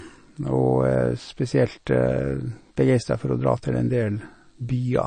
Og er spesielt begeistra for å dra til en del byer.